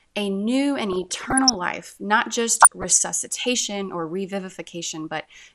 a new and eternal life, not just resuscitation or revivification, but